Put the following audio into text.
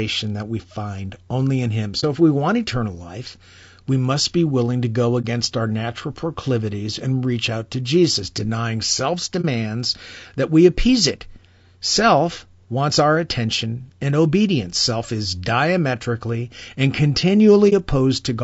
that we find only in Him. So if we want eternal life, we must be willing to go against our natural proclivities and reach out to Jesus, denying self's demands that we appease it. Self wants our attention and obedience. Self is diametrically and continually opposed to